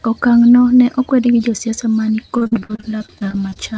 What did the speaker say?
okang' no ne okwed gi jo siasa mani kod luor laktar Machar